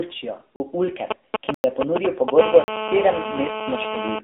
Turčijo, v Ulker, ki je ponudil pogodbo s sedemmestno številko.